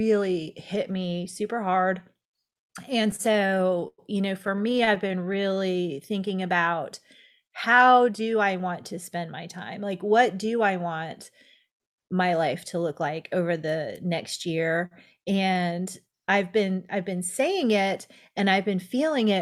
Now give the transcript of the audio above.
really hit me super hard and so you know for me i've been really thinking about how do i want to spend my time like what do i want my life to look like over the next year and I've been I've been saying it and I've been feeling it